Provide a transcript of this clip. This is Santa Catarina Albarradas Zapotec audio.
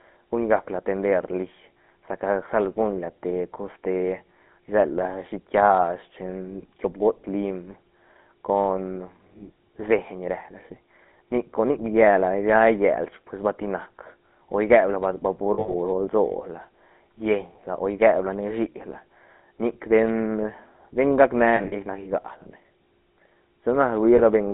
guñgacla atender lí saca sal guñla te cos té isela shiiht kiash chen tiop got lim con seiñ re ra shi nic con nic llela riallel pues chic va ti nac o igebla va- vaporu rolsola lleiñla o igeblane shïla nic den den gac ne- ne ish nac gialane sana ruia ra